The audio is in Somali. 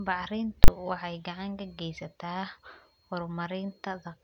Bacrintu waxay gacan ka geysataa horumarinta